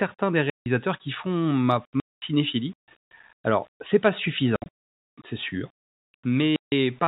certains des réalisateurs qui font ma, cinéphilie. Alors, c'est pas suffisant, c'est sûr. Mais